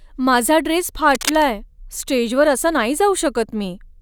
माझा ड्रेस फाटलाय. स्टेजवर असा नाही जाऊ शकत मी.